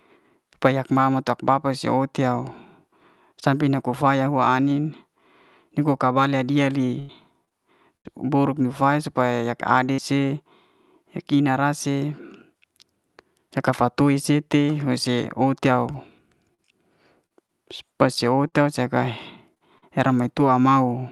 Pa'yak mama tak bapa si o utih'u sampe ni kufaya hua ai'nin e'ko kubaya di'a di si forok ne faya supaya yak adik se ya kina rase yaka'fatoi seti huse uhti'au spasia ota saka he, he'ra maitua am mau